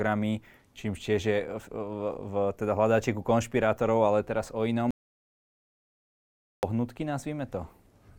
programy, čím tiež je v, v teda hľadáčiku konšpirátorov, ale teraz o inom. pohnutky, nazvime to?